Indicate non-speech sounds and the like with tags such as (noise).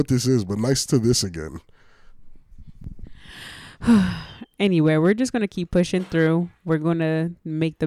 this is, but nice to this again. (sighs) (sighs) (sighs) anyway, we're just going to keep pushing through. We're going to make the